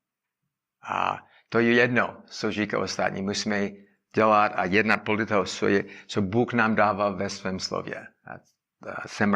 A to je jedno, co říká ostatní. Musíme dělat a jednat podle toho, co, je, co Bůh nám dává ve svém slově. A, a jsem